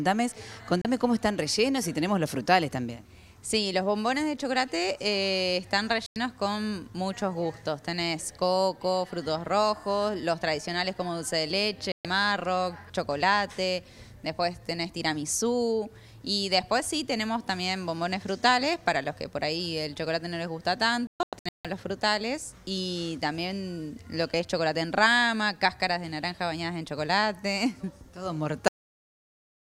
contame, contame cómo están rellenos y tenemos los frutales también. Sí, los bombones de chocolate eh, están rellenos con muchos gustos. Tenés coco, frutos rojos, los tradicionales como dulce de leche, marro, chocolate. Después tenés tiramisú. Y después sí tenemos también bombones frutales, para los que por ahí el chocolate no les gusta tanto, tenemos los frutales y también lo que es chocolate en rama, cáscaras de naranja bañadas en chocolate. Todo mortal.